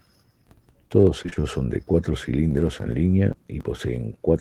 Todos ellos son de cuatro cilindros en línea y poseen cuatro